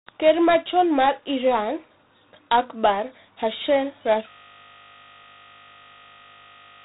Ker machon ma Iran Akbar Hashemi